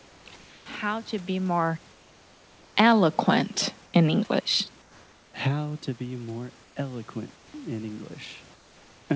how to be more eloquent in English. How to be more eloquent in English.